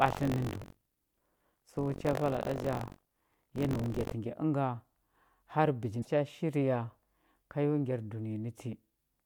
ɓatlə nə də so cha vala lda ja ya nau ngyatə ngya ənga har bəji shirya ka yo ngyar dunəya nə ti